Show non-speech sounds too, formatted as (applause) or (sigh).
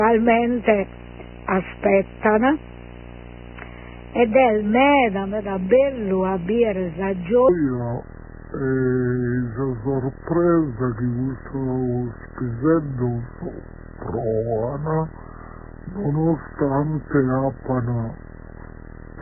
Naturalmente aspettan, ed est meda meda bellu a bider sa gioja (hesitation) sa surpresa chi custos piseddos proan, nonostante appan